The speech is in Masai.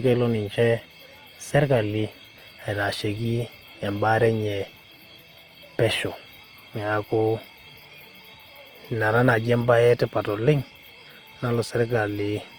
kelo serkali aitasheki embaare enye pesho, neeku ina taa naaji embae etipat oleng nalo serkali